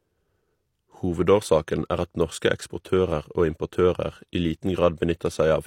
Hovedårsaken er at norske eksportører og importører i liten grad benytter seg av